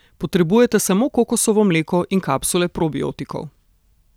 Potrebujete samo kokosovo mleko in kapsule probiotikov.